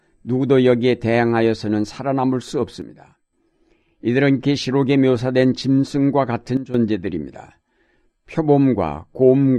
누구도 여기에 대항하여서는 살아남을 수 없습니다. 이들은 계시록에 묘사된 짐승과 같은 존재들입니다. 표범과 곰과